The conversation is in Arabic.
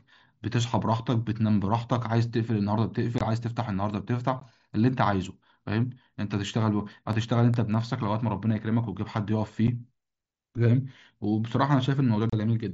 بتصحى براحتك بتنام براحتك عايز تقفل النهارده بتقفل عايز تفتح النهارده بتفتح اللي انت عايزه فاهم انت تشتغل ب... هتشتغل انت بنفسك لغايه ما ربنا يكرمك وتجيب حد يقف فيه فاهم وبصراحه انا شايف الموضوع ده جميل جدا